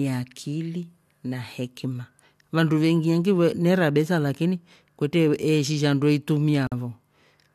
akili na hekima. Vandu veengi nera besa lakini kwetre eeshi shandu eitumia fo